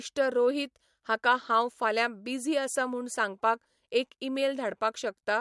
इश्ट रोहीत हाका हांव फाल्यां बीझी आसां म्हूण सांगपाक एक ईमेल धाडपाक शकता?